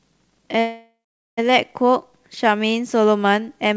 Alec Kuok Charmaine Solomon and